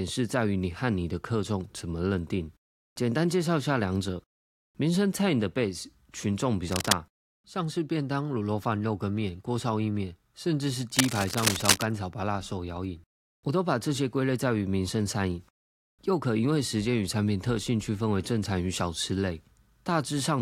是在于你和你的客重怎么认定。简单介绍一下两者：民生餐饮的 base 群众比较大，像是便当、卤肉饭、肉羹面、锅烧意面，甚至是鸡排、章鱼烧、甘草巴辣、手摇饮，我都把这些归类在于民生餐饮。又可因为时间与产品特性区分为正餐与小吃类，大致上